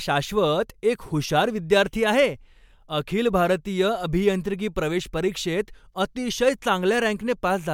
शाश्वत एक हुशार विद्यार्थी आहे! अखिल भारतीय अभियांत्रिकी प्रवेश परीक्षेत अतिशय चांगल्या रँकने पास